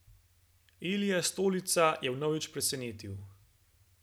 Ilija Stolica je vnovič presenetil!